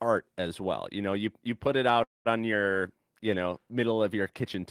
art as well. You know, you you put it out on your you know middle of your kitchen